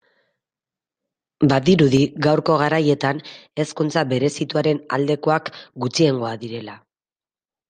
Badirudi gaurko garaietan hezkuntza berezituaren aldekoak gutxiengoa direla.